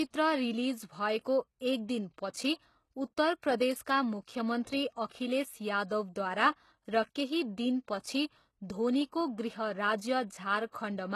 release भएको एक दिनपछि उत्तर प्रदेशका मुख्यमन्त्री अखिलेश यादवद्वारा र केही दिनपछि धोनीको गृह राज्य झारखण्डमा